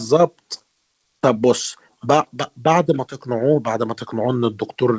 بالظبط طب بص ب- ب- بعد ما تقنعوه بعد ما تقنعوه ان الدكتور